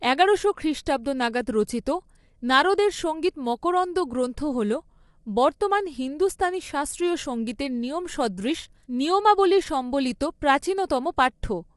এগারোশো খ্রিষ্টাব্দ নাগাদ রচিত নারদের সঙ্গীত মকরন্দ গ্রন্থ হল বর্তমান হিন্দুস্তানি শাস্ত্রীয় সঙ্গীতের নিয়ম সদৃশ নিয়মাবলি সম্বলিত প্রাচীনতম পাঠ্য।